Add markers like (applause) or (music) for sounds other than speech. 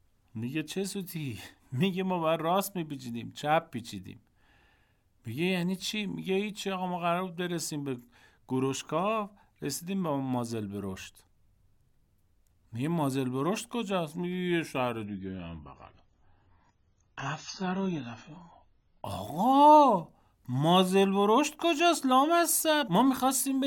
میگه چه سوتی (laughs) میگه ما بر راست میپیچیدیم چپ پیچیدیم میگه یعنی چی میگه چی آقا ما قرار بود برسیم به گروشکاف رسیدیم به مازل برشت میگه مازل برشت کجاست میگه یه شهر دیگه هم بغل افسر یه دفعه آقا مازل برشت کجاست لام ما میخواستیم